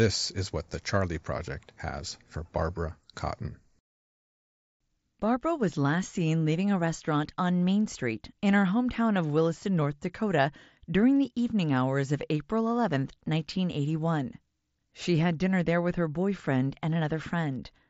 this is what the Charlie Project has for Barbara Cotton. Barbara was last seen leaving a restaurant on Main Street in her hometown of Williston, North Dakota, during the evening hours of April 11, 1981. She had dinner there with her boyfriend and another friend.